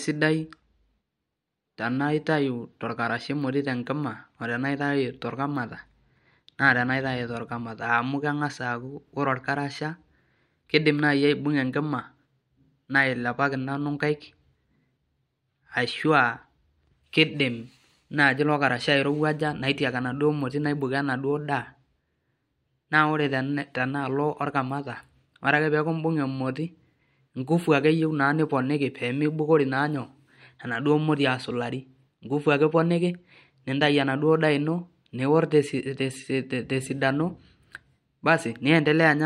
tesidai tenaitayu torkarasha emoti tenkima tenaitayu torkamata, naa tenaitayu torkamata. Amu keng'asa aku ore orkarasha, kidim nai aibung'a enkima, nailepaki nanu nkaik, ashua kidim najo ilo karasha airowuaja naitiak enaduo moti naibukoo enaduo daa, na ore tenaalo orkamata, ore ake peku ibung'a emoti, ngufu ake eyieu naa niponiki pemibukori naa nyoo, enaduo moti asulari. Ngufu ake iponiki, nintayu enaduo daa ino, nior tesidano, basi niendelea anya